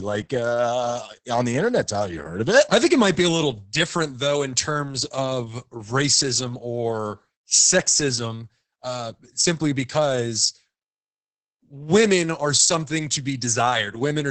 like uh, on the internet. Tyler, you heard of it? I think it might be a little different though in terms of racism or sexism, uh, simply because women are something to be desired. Women are